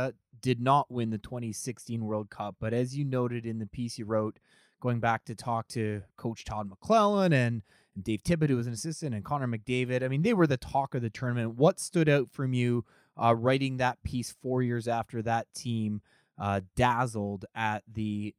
did not win the 2016 World Cup, but as you noted in the piece you wrote, going back to talk to Coach Todd McLellan and Dave Tippett, who was an assistant, and Connor McDavid, I mean, they were the talk of the tournament. What stood out from you uh, writing that piece four years after that team uh, dazzled at the